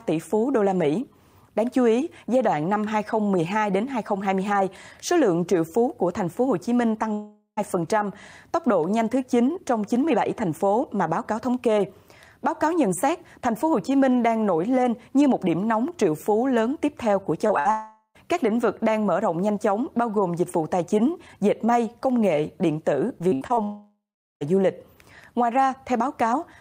tỷ phú đô la Mỹ. Đáng chú ý, giai đoạn năm 2012 đến 2022, số lượng triệu phú của thành phố Hồ Chí Minh tăng 82%, tốc độ nhanh thứ 9 trong 97 thành phố mà báo cáo thống kê. Báo cáo nhận xét, thành phố Hồ Chí Minh đang nổi lên như một điểm nóng triệu phú lớn tiếp theo của châu Á. Các lĩnh vực đang mở rộng nhanh chóng bao gồm dịch vụ tài chính, dệt may, công nghệ, điện tử, viễn thông, du lịch. Ngoài ra, theo báo cáo,